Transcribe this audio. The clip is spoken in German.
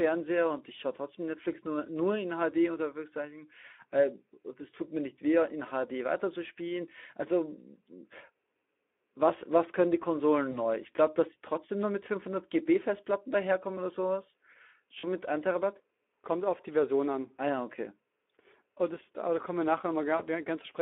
Fernseher und ich schaue trotzdem Netflix nur, nur in HD unter Anführungszeichen. Äh, das tut mir nicht weh, in HD weiterzuspielen. Also was, was können die Konsolen neu? Ich glaube, dass sie trotzdem nur mit 500 GB Festplatten daherkommen oder sowas. Schon mit 1 Terabyte? Kommt auf die Version an. Ah ja, okay. Oh, das, aber da kommen wir nachher nochmal ganz zu sprechen,